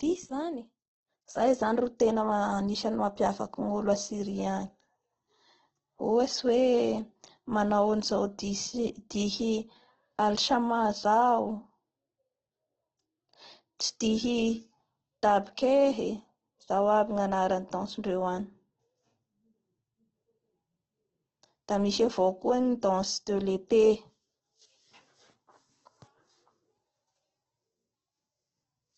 amindreo agny ny hira amindreo agny sy ny feonkira amindreo agny zany da fifangaraoan'ny kolontsaina Indiene; espagnole a Afrikanina ireo zany no nifanagaro da nanome fomba fuhiran'olo amindreo agny hita taratsy zany reo amin'ny hira sy amin'ny asa tana.